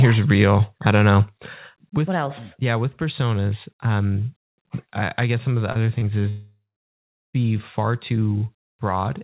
here's real. I don't know. With what else? Yeah, with personas. Um, I, I guess some of the other things is be far too broad, at least